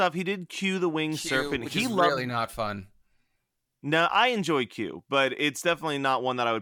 stuff he did q the winged serpent he loved... really not fun no i enjoy q but it's definitely not one that i would